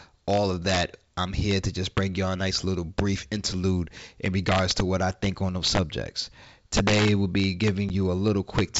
all of that. I'm here to just bring y'all a nice little brief interlude in regards to what I think on those subjects. Today we will be giving you a little quick